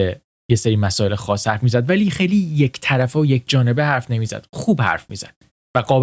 یه سری مسائل خاص حرف میزد ولی خیلی یک طرفه و یک جانبه حرف نمیزد خوب حرف میزد و قابل